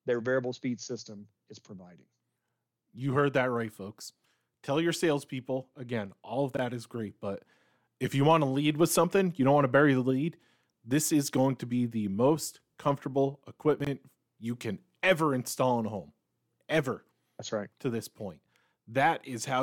their variable speed system is providing. You heard that right, folks. Tell your salespeople again, all of that is great, but if you want to lead with something, you don't want to bury the lead. This is going to be the most comfortable equipment you can ever install in a home, ever. That's right. To this point, that is how